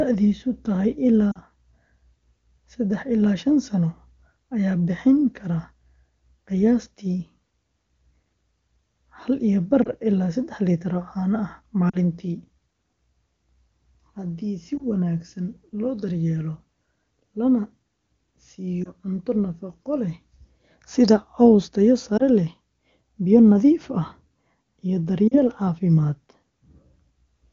da’diisu tahay, haddii si wanaagsan loo daryeelo lana siiyo cunto nafaqo leh sida caws tayo sare leh, biyo nadiif ah, iyo daryeel caafimaad